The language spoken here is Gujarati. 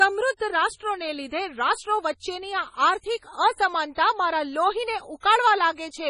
સમૃદ્ધ રાષ્ટ્રોને લીધે રાષ્ટ્રો વચ્ચેની આ આર્થિક અસમાનતા મારા લોહીને ઉકાળવા લાગે છે.